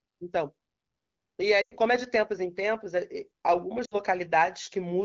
então, e aí, como é de tempos em tempos, é- e- algumas localidades que mudam